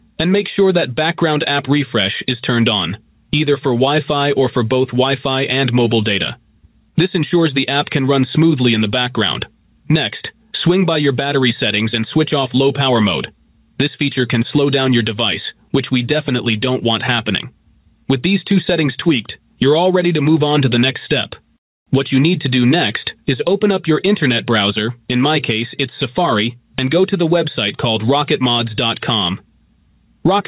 and make sure that Background App Refresh is turned on either for Wi-Fi or for both Wi-Fi and mobile data. This ensures the app can run smoothly in the background. Next, swing by your battery settings and switch off low power mode. This feature can slow down your device, which we definitely don't want happening. With these two settings tweaked, you're all ready to move on to the next step. What you need to do next is open up your internet browser, in my case it's Safari, and go to the website called rocketmods.com. Rocket